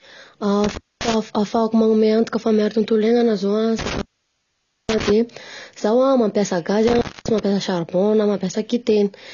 afahako manome antoka fa miaro tontolo hiainana zao an ny de zaho ana mapiasa gazy mapiaa saribao an: na mampiasa kitaina,